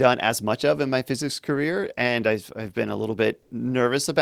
done as much of in my physics career, and I've, I've been a little bit nervous about